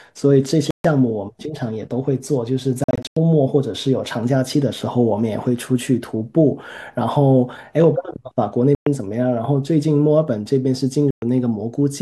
所以这些项目我们经常也都会做，就是在周末或者是有长假期的时候，我们也会出去徒步。然后，哎，我不知道法国那边怎么样，然后最近墨尔本这边是进了那个蘑菇季